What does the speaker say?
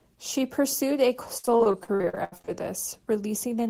She pursued a solo career after this, releasing an